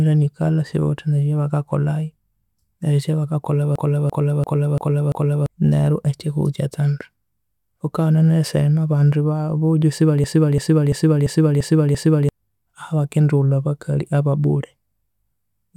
ni kalha esibawithe nebya bakakolha neru ekya bakakolha neryu ekihugho ekyatsanda ghukabana ne saha enu abandi bojo bakaghana ahabakendiwulha abakalhi aba bulhe